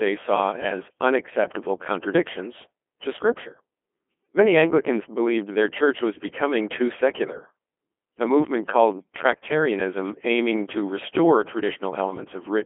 they saw as unacceptable contradictions to Scripture. Many Anglicans believed their church was becoming too secular. A movement called Tractarianism, aiming to restore traditional elements of